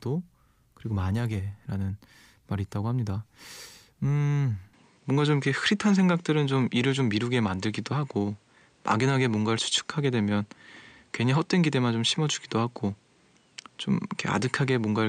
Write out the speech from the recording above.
그리고 만약에라는 말이 있다고 합니다. 음, 뭔가 좀 이렇게 흐릿한 생각들은 좀 일을 좀 미루게 만들기도 하고 막연하게 뭔가를 추측하게 되면 괜히 헛된 기대만 좀 심어주기도 하고 좀 이렇게 아득하게 뭔가